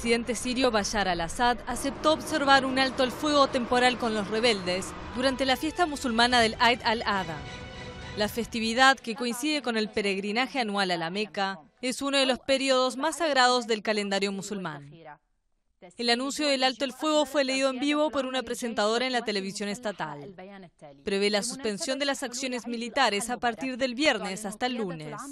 presidente sirio Bashar al-Assad aceptó observar un alto el fuego temporal con los rebeldes durante la fiesta musulmana del Eid al-Adha. La festividad, que coincide con el peregrinaje anual a la Meca, es uno de los periodos más sagrados del calendario musulmán. El anuncio del alto el fuego fue leído en vivo por una presentadora en la televisión estatal. Prevé la suspensión de las acciones militares a partir del viernes hasta el lunes.